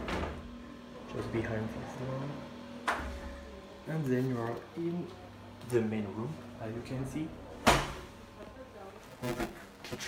just behind this one and then you are in the main room as you can see with the kitchen